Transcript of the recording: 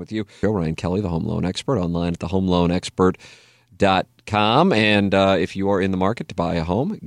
with you. Joe Ryan Kelly, the home loan expert, online at the And uh, if you are in the market to buy a home,